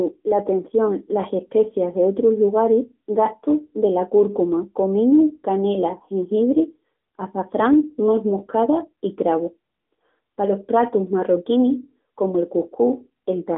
l'atención las especias d'otrus lugaris, gastu dela cúrcuma, cominu, canela, jengibri, açafrán, nues moscada i cravu. Palos pratus marroquinis, comu el cuscús, el